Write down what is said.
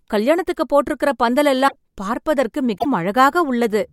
கல்யாணத்துக்குப் போட்டு இருக்குற பந்தல் எல்லாம் பார்ப்பதற்கு மிகவும் அழகாக உள்ளது